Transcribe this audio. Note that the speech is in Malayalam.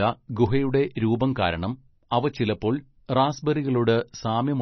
ഗുഹയുടെ രൂപം കാരണം, അവ ചിലപ്പോൾ റാസ്ബെറികളോട്